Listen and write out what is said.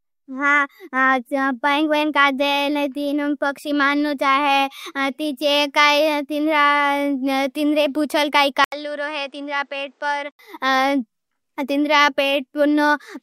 पैंग्वेन काजे ने तीनंग पक्षी माननो चाहे। तीछे काई तीन्द्रे पुछल काई काल्लू रोहे तीन्द्रा पेट पर तीन्द्रा पेट